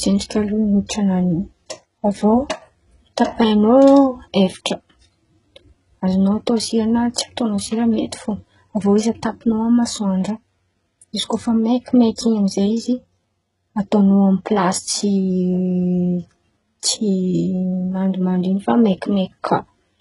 atsendriky alôha oditrin̈any in̈y avy eo tapahin̈ao efitra azon̈ao atao sira na tsy ataon̈ao sira mety fo, avy eo izy atapin̈ao amy masoandra, izikoa fa maikimaiky in̈y amizay izy ataon̈ao amy plasy tsi-tsy mandomando in̈y fa maikimaiky kà.